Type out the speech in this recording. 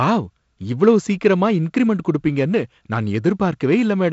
wow, இவ்ளோ சீக்கிரமா increment குடுப்பீங்கன்னு நான் எதிர் பார்க்கவே இல்ல,